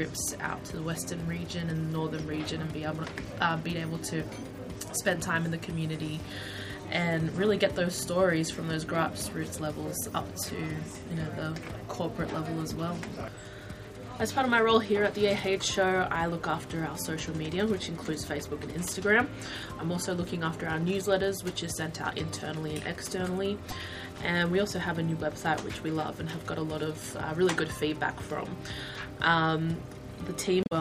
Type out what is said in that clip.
trips out to the western region and northern region and be able to, uh, being able to spend time in the community and really get those stories from those grassroots levels up to you know the corporate level as well. As part of my role here at the AH Show, I look after our social media, which includes Facebook and Instagram. I'm also looking after our newsletters, which is sent out internally and externally. And we also have a new website, which we love and have got a lot of uh, really good feedback from. Um, the team well